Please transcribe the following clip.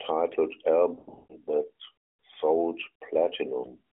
self-titled album that sold platinum.